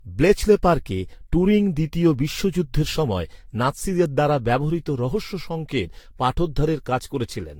Bletchley পার্কে, Turing দ্বিতীয় বিশ্বযুদ্ধের সময় নাৎসিদের দ্বারা ব্যবহৃত রহস্য সঙ্কেত পাঠোদ্ধারের কাজ করেছিলেন।